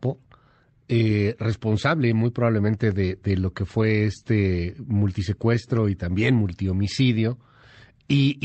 eh, responsable muy probablemente de, de, lo que fue este multisecuestro y también multihomicidio, y,